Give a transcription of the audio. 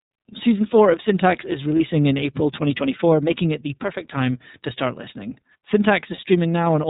Season 4 of Syntax is releasing in April 2024, making it the perfect time to start listening. Syntax is streaming now on